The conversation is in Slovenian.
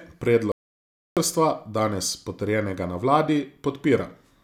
predlog ministrstva, danes potrjenega na vladi, podpira.